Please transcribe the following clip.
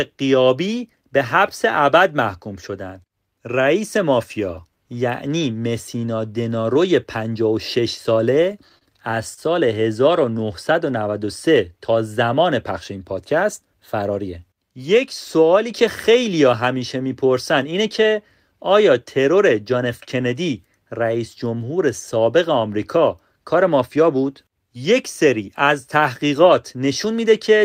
قیابی به حبس ابد محکوم شدند رئیس مافیا یعنی مسینا دناروی 56 ساله از سال 1993 تا زمان پخش این پادکست فراریه یک سوالی که خیلی ها همیشه میپرسن اینه که آیا ترور جانف کندی رئیس جمهور سابق آمریکا کار مافیا بود؟ یک سری از تحقیقات نشون میده که